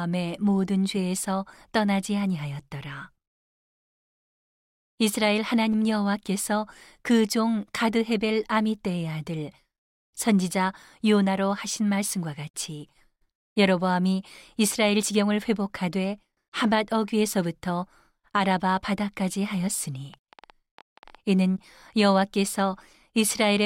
모든 죄에서 떠나지 아니하였더라. 이스라엘 하나님 여호와께서 그 종 가드헤벨 아미떼의 아들 선지자 요나로 하신 말씀과 같이 여로보암이 이스라엘 지경을 회복하되 하맛 어귀에서부터 아라바 바다까지 하였으니 이는 여호와께서 이스라엘의